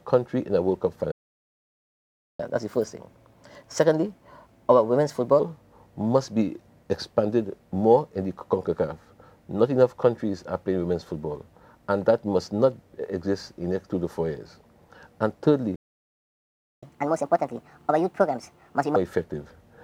country in a World Cup final. That's the first thing. Secondly, our women's football must be expanded more in the CONCACAF. Not enough countries are playing women's football, and that must not exist in the next two to four years. And thirdly, and most importantly, our youth programs must be more effective.